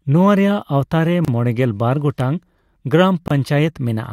ᱱᱚᱣᱟ ᱨᱮᱭᱟᱜ ᱟᱣᱛᱟᱨᱮ ᱢᱚᱲᱮᱜᱮᱞ ᱵᱟᱨ ᱜᱚᱴᱟᱝ ᱜᱨᱟᱢ ᱯᱚᱱᱪᱟᱭᱮᱛ ᱢᱮᱱᱟᱜᱼᱟ